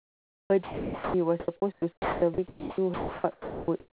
A day before he was supposed to start serving IT chew was caught on A boat